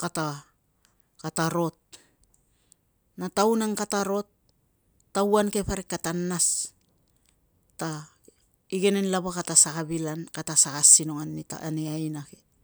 kata rot, na tauan ang kata rot, tauan ke parik kata nas ta igenen lava kata saka asinong ani aina ke.